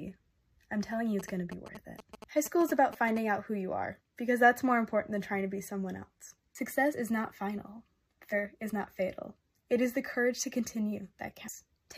I'm telling you it's going to be worth it. High school is about finding out who you are, because that's more important than trying to be someone else. Success is not final. Failure is not fatal. It is the courage to continue that counts.